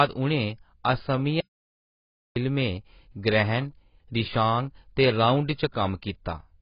उʼनें असमिया फिल्में ग्रहण, रिशांग ते राउड च कम्म कीता।